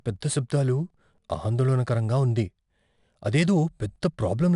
పెద్ద శబ్దాలు ఆందోళనకరంగా ఉంది. అదేదో పెద్ద ప్రాబ్లమ్